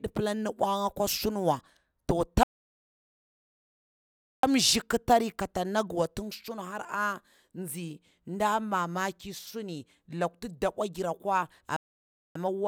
aɗi pala nu bwa nga ade kwa sun wa, to tan nzi ƙatari ka ta na gawa, har da nze nda mamaki, sunilakutu dabwa giri kwa, wane